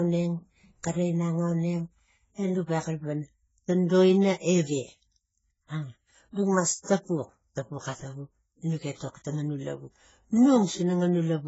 aunerg xara inang auneng e nu vexa xalapang ta olo ina eve a nuk mas tapuk tapuk ata puk enuk etoki tang nganu lavu nung suna nganu lavu